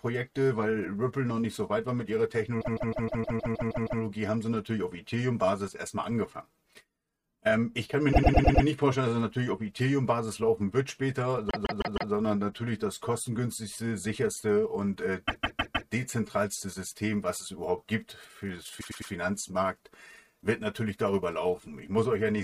Projekte, weil Ripple noch nicht so weit war mit ihrer Technologie, haben sie natürlich auf Ethereum-Basis erstmal angefangen. Ähm, ich kann mir nicht vorstellen, dass es natürlich auf Ethereum-Basis laufen wird später, sondern natürlich das kostengünstigste, sicherste und äh, dezentralste System, was es überhaupt gibt für das Finanzmarkt, wird natürlich darüber laufen. Ich muss euch ja nicht